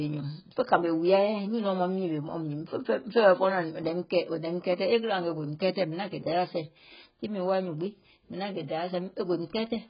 nyùùŋ, fè kȧmè wùìya yɛi, mìŋ naŋ gè dayȧ e sɛ̀ e gòim kɛɛtɛ̀, mìŋ naŋ gè dayȧ e sɛ̀, tiŋ mìŋ woȧ nyùùŋ gbiŋ, mìŋ naŋ gè dayȧ sɛ̀ e gòim kɛɛtɛ̀,